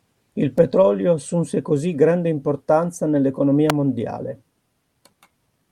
Il petrolio assunse così grande importanza nell'economia mondiale.